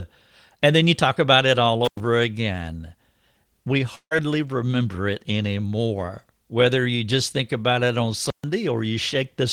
and then you talk about it all over again. We hardly remember it anymore. Whether you just think about it on Sunday or you shake the